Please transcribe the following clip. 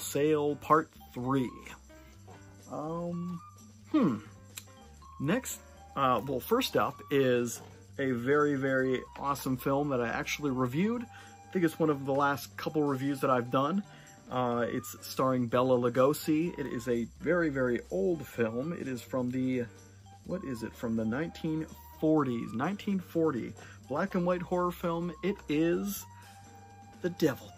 Sale Part 3. Um, hmm. Next, uh, well, first up is a very, very awesome film that I actually reviewed. I think it's one of the last couple reviews that I've done. Uh, it's starring Bela Lugosi. It is a very, very old film. It is from the, what is it, from the 1940s, 1940. Black and white horror film. It is The Devil